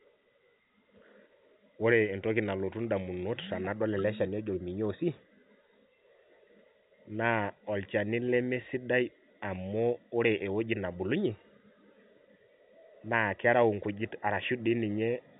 Wore entoki nalotu indamunot tenadol ele shani oji orminyoosi, naa olchani leme sidai amu wore ewoji nabulunyie, naa kerau inkujit arashu dii ninye